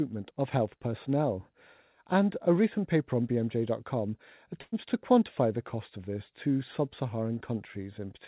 Recruitment of Health Personnel and a recent paper on BMJ.com attempts to quantify the cost of this to sub Saharan countries in